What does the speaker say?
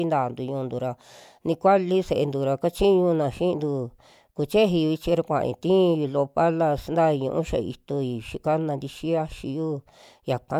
ntantu ñu'untu ra ni kuali se'entu ra kachiñuna xi'intu, kuchei vichi ra kuai tiiyu loo pala santai ñu'u xia itui kana ntixi yiaxiyu, yaka